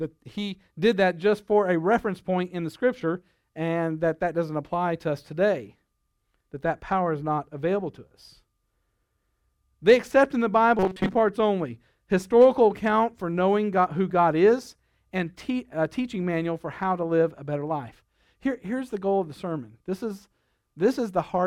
that he did that just for a reference point in the scripture and that that doesn't apply to us today, that that power is not available to us. They accept in the Bible two parts only historical account for knowing God, who God is, and te- a uh, teaching manual for how to live a better life. Here, here's the goal of the sermon. This is, this is the heart